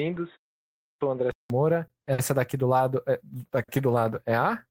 bem-vindos. sou o André é. Somoura. Essa daqui do lado, é, daqui do lado é a